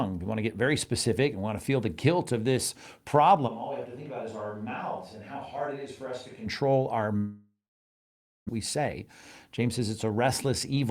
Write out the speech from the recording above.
If you want to get very specific and want to feel the guilt of this problem, all we have to think about is our mouths and how hard it is for us to control our we say. James says it's a restless evil